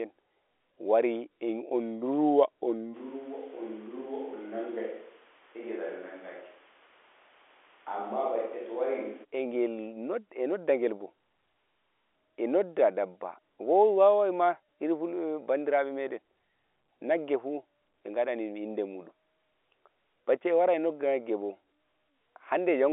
ngen wari e on durwa on durwa on nangai seinge salo nangeki amma baccel to wari e ngel nodda nge bo e nodda dabba won wawai iri fulɓe bandiraɓe men nagge fuu mbe ngadani nge inde mudum baccel e wara e nodda nge bo hande e njango